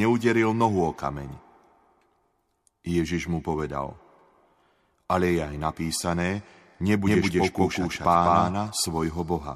neuderil nohu o kameň. Ježiš mu povedal, ale je aj napísané, nebudeš pokúšať pána, svojho Boha.